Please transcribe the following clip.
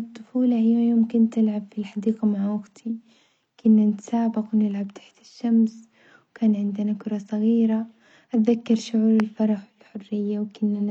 الطفولة هي يوم كنت ألعب في الحديقة مع أختي، كنا نتسابق ونلعب تحت الشمس وكان عندنا كرة صغيرة، أتذكر شعور الفرح والحرية وكنا